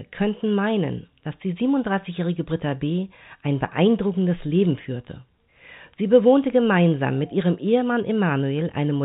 könnten meinen, dass die 37-jährige Britta B. ein beeindruckendes Leben führte. Sie bewohnte gemeinsam mit ihrem Ehemann Emanuel eine